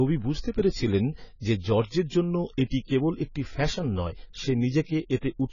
রবি বুঝতে পেরেছিলেন যে, জর্জের জন্য এটি কেবল একটি ফ্যাশন নয়, সে নিজেকে এতে